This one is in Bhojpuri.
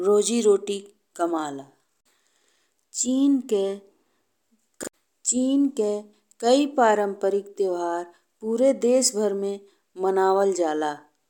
रोजी रोटी कमाला। चीन के कई परंपरिक त्योहार पूरे देश भर मनावल जाला।